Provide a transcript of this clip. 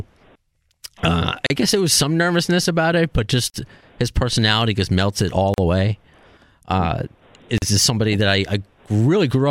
uh, I guess it was some nervousness about it, but just his personality just melts it all away. Uh, is this somebody that I, I, really grew